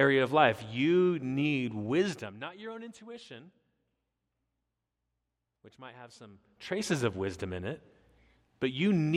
area of life. You need wisdom, not your own intuition, which might have some traces of wisdom in it, but you